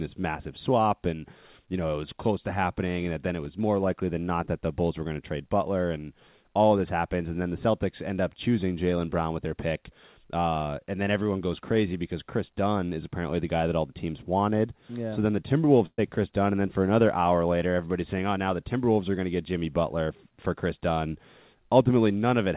this massive swap, and you know it was close to happening, and that then it was more likely than not that the Bulls were going to trade Butler and all of this happens, and then the Celtics end up choosing Jaylen Brown with their pick, uh, and then everyone goes crazy because Kris Dunn is apparently the guy that all the teams wanted. Yeah. So then the Timberwolves take Kris Dunn, and then for another hour later, everybody's saying, "Oh, now the Timberwolves are going to get Jimmy Butler f- for Kris Dunn." ultimately none of it